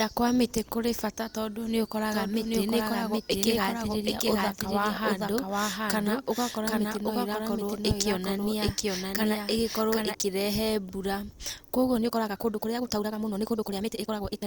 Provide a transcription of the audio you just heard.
kwa mĩtĩ kũrĩ bata tondũ nĩ ũkoraga mĩtĩ nĩ ĩkoragwo ĩkĩgathĩrĩria ũthaka wa handũ kana ũgakora mĩtĩ no ĩrakorwo ĩkĩonania kana ĩgĩkorwo ĩkĩrehe mbura. Kwoguo nĩũkoraga kũndũ kũrĩa gũtairaga mũno nĩ kũndũ kũrĩa mĩtĩ ĩkoragwo